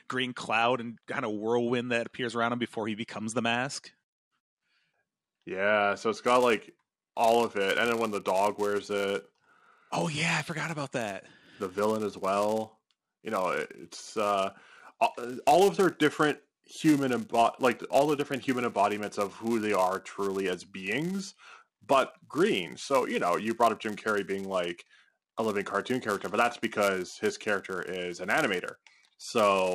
green cloud and kind of whirlwind that appears around him before he becomes the mask. Yeah, so it's got like all of it, and then when the dog wears it. Oh yeah, I forgot about that. The villain as well. You know, it's uh, all of their different human embo- like all the different human embodiments of who they are truly as beings, but green. So you know, you brought up Jim Carrey being like a living cartoon character, but that's because his character is an animator. So